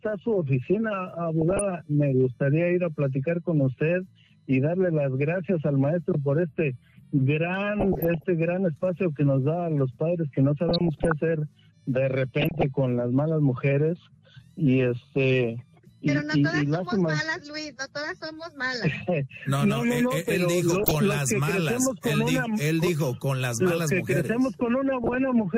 está su oficina, abogada. Me gustaría ir a platicar con usted y darle las gracias al maestro por este gran, este gran espacio que nos da a los padres que no sabemos qué hacer de repente con las malas mujeres. Y este, pero no todas somos malas, Luis, no todas somos malas. no, no, no, eh, eh, él, dijo con las malas. él, dijo con las malas que mujeres. Crecemos con una buena mujer,